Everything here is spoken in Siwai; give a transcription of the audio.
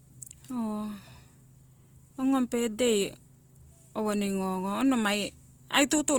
Ooh ho ngong birthday owoning ngongong ong nommai, aii tu'tu'no